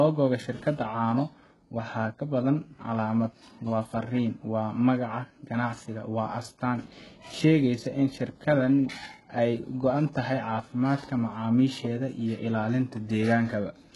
shirkad caanood waa wax ka badan calaamad waa farriin, waa magaca ganacsiga, waa astaan sheegaysa in shirkaddan ay ka go’an tahay caafimaadka macaamiisheeda iyo ilaalinta deegaankaba.